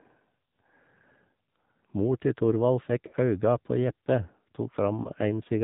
mor til Torvald fekk auga på Jeppe , tok fram ein